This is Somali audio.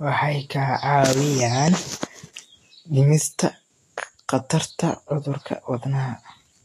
Waxay kaa caawiyaan dhimista khatarta cudurrada wadnaha.